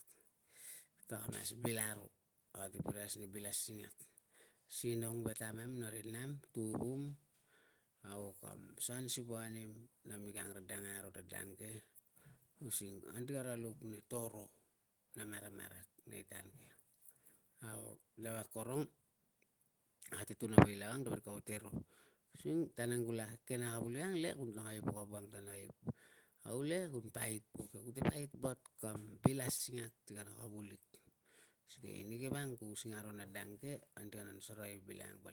taka mas bil aro, ate piras ni bil asingak. Sinong ve tamam na ri nam, tuvum au kam san sivanim na mi ka angradangeai aro ta dang ke using, anti kara luk ni to ro na maramarak nei tan ke. Au, nau akorong ate tun apoi lau ang ta parik kapa te ro using, tan ang kula akeke na kavulik ang le ku nakai pok na woang ta naip, aule ku pait pok. Kute pait bat kam bil asingak ti kana kavulik. Sikei neke vang, ku using aro na dang ke anti kan an sarai bilangang val